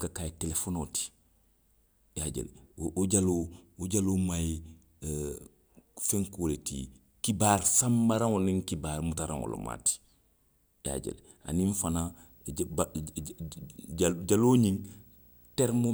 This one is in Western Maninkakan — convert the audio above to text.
ka ke a ye telefonoo ti i ye a je le. Wo, wo jaloo. wo jaloo mu a ye ooo fenkoo le ti, kibaari sanbaraŋo niŋ kibaari mutaraŋo lemu a ti. I ye a je le. Aniŋ fanaŋ. i, je, bati, je, je, ja, jaloo ňiŋ,